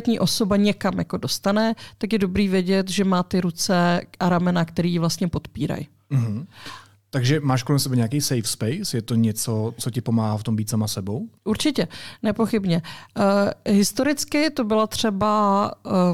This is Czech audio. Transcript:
osoba někam jako dostane, tak je dobrý vědět, že má ty ruce a ramena, který ji vlastně podpírají. Mm-hmm. Takže máš kolem sebe nějaký safe space? Je to něco, co ti pomáhá v tom být sama sebou? Určitě, nepochybně. Uh, historicky to byla třeba